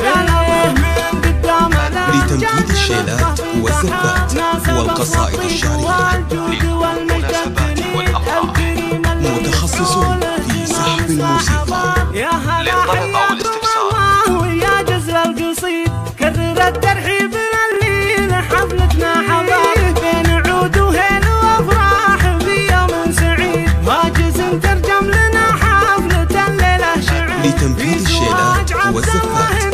تدلوه من قدامنا لتنفيذ الشيلات والزفات والقصائد الشعرية للمناسبات والأوقات متخصصون في سحب الموسيقى هلا أو الاستفسار ويا جزل القصيد كرر الترحيب تنفيذ الشيلات والزفات